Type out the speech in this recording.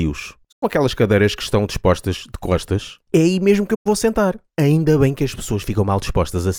vazios? aquelas cadeiras que estão dispostas de costas. É aí mesmo que eu vou sentar. Ainda bem que as pessoas ficam mal dispostas